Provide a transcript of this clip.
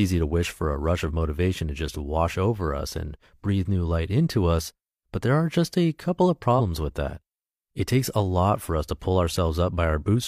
easy to wish for a rush of motivation to just wash over us and breathe new light into us, but there are just a couple of problems with that. It takes a lot for us to pull ourselves up by our